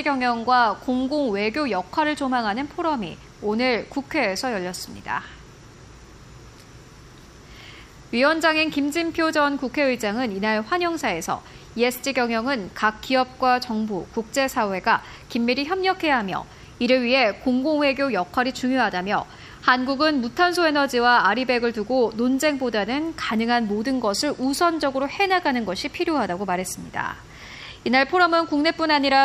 경영과 공공 외교 역할을 조망하는 포럼이 오늘 국회에서 열렸습니다. 위원장인 김진표 전 국회의장은 이날 환영사에서 ESG 경영은 각 기업과 정부, 국제사회가 긴밀히 협력해야 하며 이를 위해 공공외교 역할이 중요하다며 한국은 무탄소 에너지와 아리백을 두고 논쟁보다는 가능한 모든 것을 우선적으로 해나가는 것이 필요하다고 말했습니다. 이날 포럼은 국내뿐 아니라